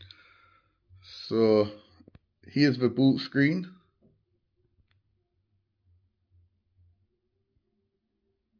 So here's the boot screen.